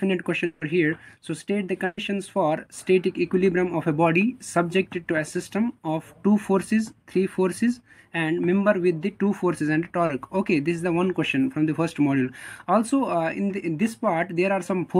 definite question here so state the conditions for static equilibrium of a body subjected to a system of two forces three forces and member with the two forces and torque okay this is the one question from the first module also uh, in, the, in this part there are some four